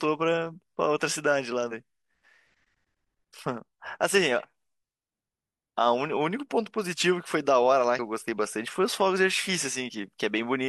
pra, pra outra cidade lá, daí. Assim, A un- O único ponto positivo que foi da hora lá, que eu gostei bastante, foi os fogos de artifício, assim, que, que é bem bonito